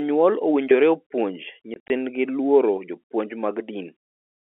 Jonyuol owinjore opuonj nyithindgi luoro jopuonje mag din.